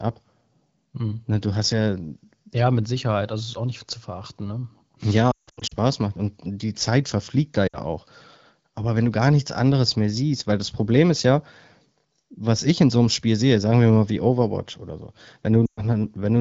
ab. Mhm. Ne, du hast ja. Ja, mit Sicherheit. Also ist auch nicht zu verachten. Ne? Ja, auch wenn es Spaß macht. Und die Zeit verfliegt da ja auch. Aber wenn du gar nichts anderes mehr siehst, weil das Problem ist ja, was ich in so einem Spiel sehe, sagen wir mal wie Overwatch oder so, wenn du, einer, wenn du